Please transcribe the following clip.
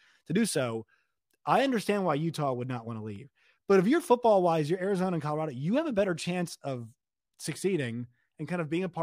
to do so. I understand why Utah would not want to leave. But if you're football wise, you're Arizona and Colorado, you have a better chance of succeeding and kind of being a part